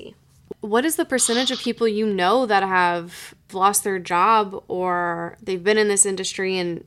What is the percentage of people you know that have lost their job or they've been in this industry and